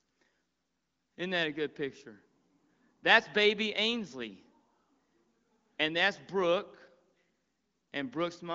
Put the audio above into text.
Isn't that a good picture? That's baby Ainsley. And that's Brooke. And Brooke's